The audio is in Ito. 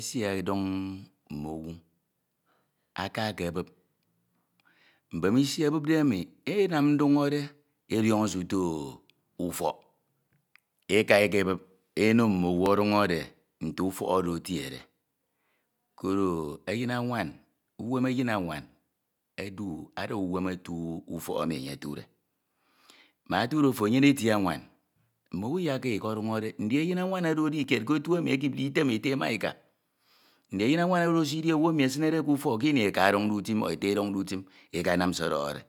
esi ọdoñ mmowu aka ekebup. mbemisi ebupde emi enam nduñọre ediọñọ uto ufok. Eka ekebup eno muomu eduñore nte ufọk oro etiede. koro eyin amman. uwem eyin anwan. edu. ada uwem otu emi enye tude. mak otudo ofo enyeme eti anwan. mmomu iyaka ike duñore edi eyin anwan oro edi kied ke otu emi ekipde item ete ma eka. edi eyin anwan esisi owu emi esinede ke ufọk ke ini ọdọñde utim o ete odoñde utim. ekanam se ọkokhọde.